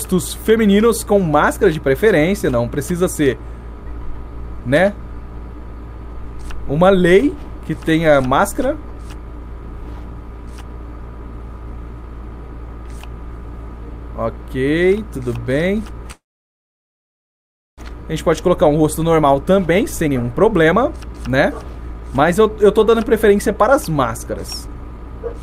rostos femininos com máscara de preferência. Não precisa ser, né? Uma lei que tenha máscara. Ok, tudo bem. A gente pode colocar um rosto normal também, sem nenhum problema, né? Mas eu, eu tô dando preferência para as máscaras.